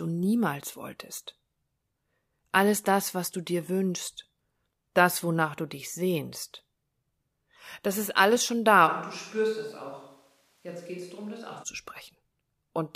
du niemals wolltest. Alles das, was du dir wünschst. Das, wonach du dich sehnst. Das ist alles schon da und du spürst das auch. Jetzt geht's drum, das auszusprechen. Und